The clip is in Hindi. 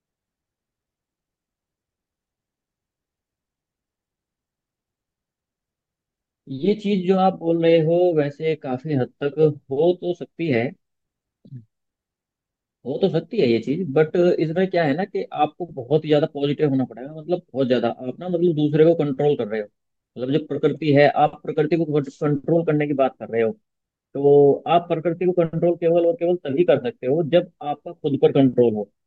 ये चीज जो आप बोल रहे हो वैसे काफी हद तक हो तो सकती है हो तो सकती है ये चीज बट इसमें क्या है ना कि आपको बहुत ही ज्यादा पॉजिटिव होना पड़ेगा मतलब बहुत ज्यादा आप ना मतलब दूसरे को कंट्रोल कर रहे हो मतलब जो प्रकृति है आप प्रकृति को कंट्रोल करने की बात कर रहे हो तो आप प्रकृति को कंट्रोल केवल और केवल तभी कर सकते हो जब आपका खुद पर कंट्रोल हो